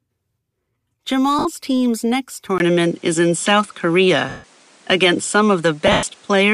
Jamal's team's next tournament is in South Korea against some of the best players